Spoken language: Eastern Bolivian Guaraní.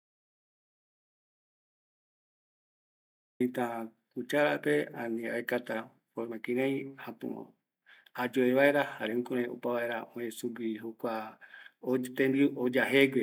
aɨkarita cucharape, aekata kirai ayoe vaera, jare opa aekɨ vaera sugui jokua tembiu oya jeegue